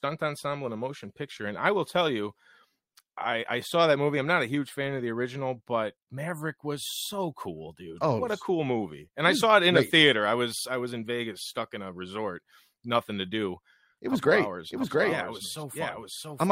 stunt ensemble, and a motion picture. And I will tell you, I, I saw that movie. I'm not a huge fan of the original, but Maverick was so cool, dude. Oh, what a cool movie! And I saw it in great. a theater. I was I was in Vegas, stuck in a resort, nothing to do. It was great. Hours. Was, yeah, it was so fun. I'm